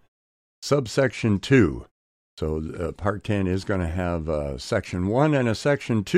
subsection 2. So, uh, part 10 is going to have a uh, section 1 and a section